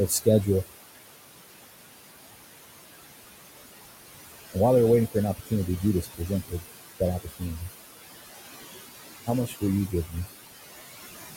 of schedule. And while they were waiting for an opportunity, Judas presented that opportunity. How much will you give me